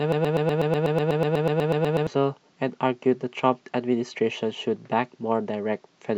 proposal and argued the Trump administration should back more direct